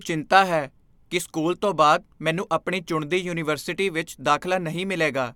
ਚਿੰਤਾ ਹੈ ਕਿ ਸਕੂਲ ਤੋਂ ਬਾਅਦ ਮੈਨੂੰ ਆਪਣੀ ਚੁਣਦੀ ਯੂਨੀਵਰਸਿਟੀ ਵਿੱਚ ਦਾਖਲਾ ਨਹੀਂ ਮਿਲੇਗਾ।